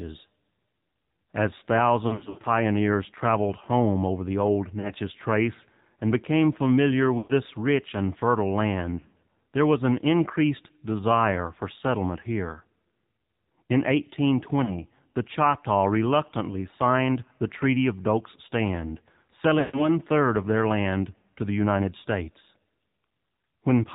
As thousands of pioneers traveled home over the old Natchez Trace and became familiar with this rich and fertile land, there was an increased desire for settlement here. In 1820, the Choctaw reluctantly signed the Treaty of Doak's Stand, selling one third of their land to the United States. When